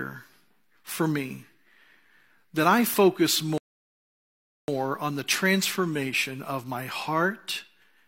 for me that I focus more on the transformation of my heart